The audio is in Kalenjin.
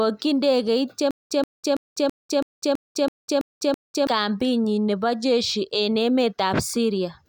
ndegeit kambit nyi nepo jeshi en emet ap Syria